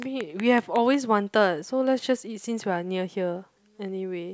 babe we have always wanted so let's just eat since we are near here anyway